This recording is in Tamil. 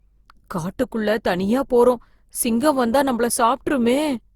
காட்டுக்குள் தனியா போறோம், சிங்கம் வந்தா நம்மள சாப்ட்ருமே.